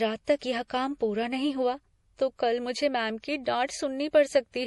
रात तक यह काम पूरा नहीं हुआ, तो कल मुझे मैम की डांट सुननी पड़ सकती